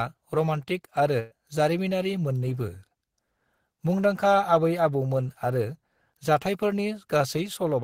romantic आरो जारिमिनारि मोन्नैबो, मुंदांखा आबै आबौमोन आरो जाथायफोरनि गासै